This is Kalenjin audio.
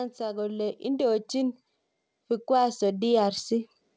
kole indochin vikwaso DRC